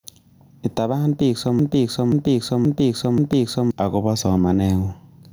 Itaban bik somok agobo somanengung.